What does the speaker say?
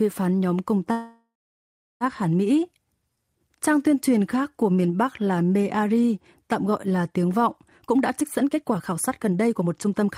phán nhóm công tác Hàn Mỹ. Trang tuyên truyền khác của miền Bắc là Meari, tạm gọi là Tiếng Vọng, cũng đã trích dẫn kết quả khảo sát gần đây của một trung tâm